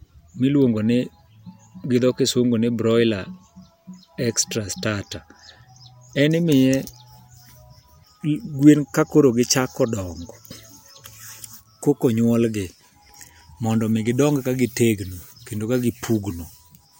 miluongo ni gi dho kisungu ni broiler, extra starter. En imiye gwen ka koro gichako dongo, koko nyuolgi. Mondo mi gidong ka gitegno kendo ka gipugno.